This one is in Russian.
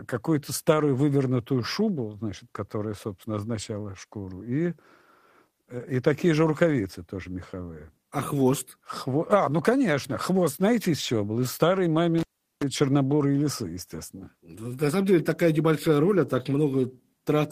старую вывернутую шубу, значит, которая, собственно, означала шкуру. И Э, и такие же рукавицы тоже меховые. А хвост? Хво... А, ну, конечно. Хвост, знаете, из чего был? Из старой мамины чернобурой лисы, естественно. Ну, на самом деле, такая небольшая роль, а так много трат